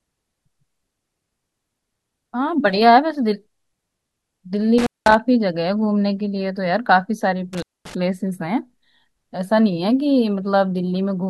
हाँ बढ़िया है वैसे दिल, दिल्ली काफी जगह है घूमने के लिए तो यार काफी सारी प्लेसेस हैं ऐसा नहीं है कि मतलब दिल्ली में